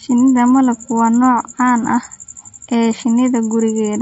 Shinnida malabku waa nooca caanka ah ee shinnida gurigeeda.